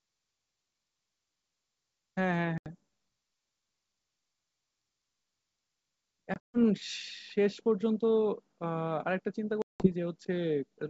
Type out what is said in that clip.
হ্যাঁ হ্যাঁ এখন শেষ পর্যন্ত আহ, আরেকটা চিন্তা যে হচ্ছে